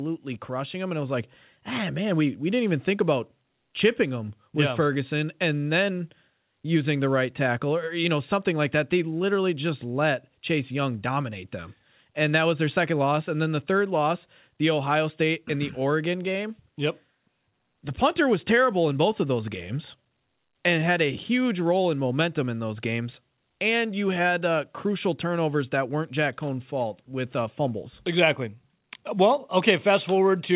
crushing him. And I was like, ah, man, we, we didn't even think about chipping him with yeah. Ferguson and then using the right tackle or, you know, something like that. They literally just let Chase Young dominate them. And that was their second loss. And then the third loss, the Ohio State and the Oregon game. Yep. The punter was terrible in both of those games and had a huge role in momentum in those games and you had uh, crucial turnovers that weren't Jack Coan's fault with uh, fumbles. Exactly. Well, okay, fast forward